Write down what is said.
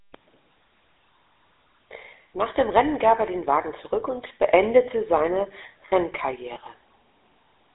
Nach dem Rennen gab er den Wagen zurück und beendete seine Rennkarriere.